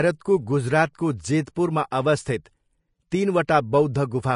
भारतको गुजरातको जेतपुरमा अवस्थित तिनवटा बौद्ध गुफा